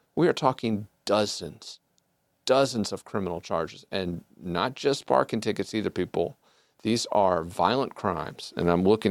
we are talking dozens, dozens of criminal charges, and not just parking tickets either, people. These are violent crimes. And I'm looking